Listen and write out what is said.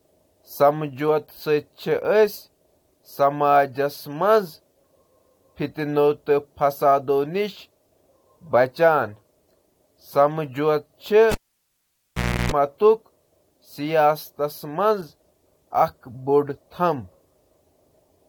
مطلوبہ حل تشکیل دیوان۔